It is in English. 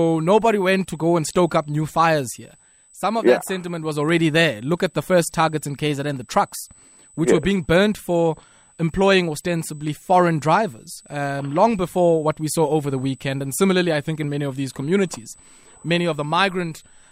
nobody went to go and stoke up new fires here. Some of yeah. that sentiment was already there. Look at the first targets in KZN, the trucks, which yeah. were being burnt for employing ostensibly foreign drivers um, long before what we saw over the weekend. And similarly, I think in many of these communities, many of the migrant